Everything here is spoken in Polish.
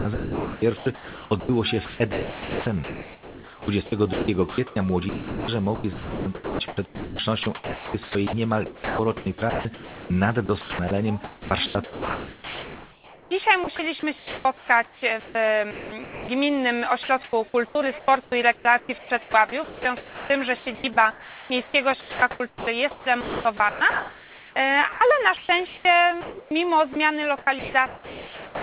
razem po raz pierwszy odbyło się w edycji wiosennej. 22 kwietnia młodzi tancerze mogli zaprezentować przed publicznością efekty swojej niemal całorocznej pracy nad doskonaleniem warsztatu artystycznego. Dzisiaj musieliśmy się spotkać w mm, Gminnym Ośrodku Kultury, Sportu i Rekreacji w Przecławiu w związku z tym, że siedziba Miejskiego Ośrodka Kultury jest remontowana. E, ale na szczęście, mimo zmiany lokalizacji, wszystko